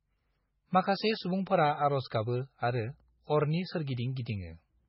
माखासे सुबुंफोरा आर'ज गाबो आरो अरनि सोरगिदिं गिदिङो।